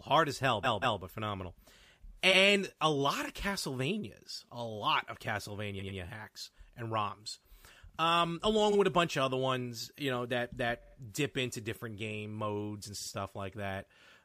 hard as hell, but phenomenal. And a lot of Castlevanias, a lot of Castlevania hacks and ROMs um, along with a bunch of other ones, you know, that that dip into different game modes and stuff like that.